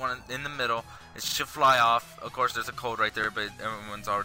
one in the middle. It should fly off. Of course, there's a code right there, but everyone's already